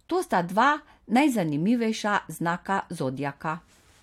To sta dva najzanimivejša znaka zodiaka.